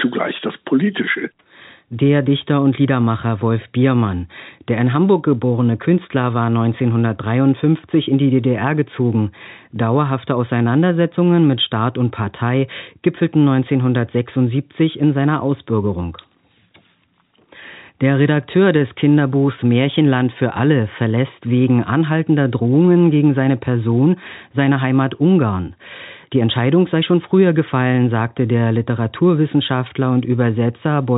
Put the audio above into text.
zugleich das Politische. Der Dichter und Liedermacher Wolf Biermann, der in Hamburg geborene Künstler, war 1953 in die DDR gezogen. Dauerhafte Auseinandersetzungen mit Staat und Partei gipfelten 1976 in seiner Ausbürgerung. Der Redakteur des Kinderbuchs Märchenland für alle verlässt wegen anhaltender Drohungen gegen seine Person seine Heimat Ungarn. Die Entscheidung sei schon früher gefallen, sagte der Literaturwissenschaftler und Übersetzer